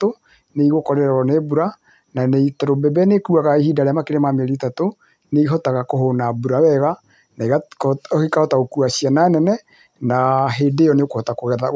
nĩigũkorererwo nĩ mbura, na tondũ mbembe nĩĩkuaga ihinda rĩa makĩria ma mĩeri ĩtatũ, nĩihotaga kũhũna mbura wega, na ikahota gũkuua ciana nene, na hĩndĩ ĩyo nĩũkũhota kũgetha